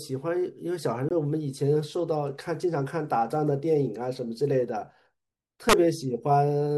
喜欢，因为小孩子我们以前受到看，经常看打仗的电影啊什么之类的，特别喜欢